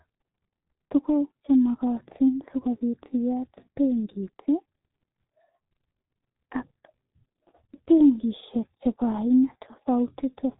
tuguk che makatin asikopit iyat penkit i, ak penkishek chepo aina tofauti